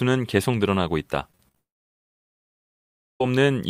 수는 계속 늘어나고 있다. 뽑는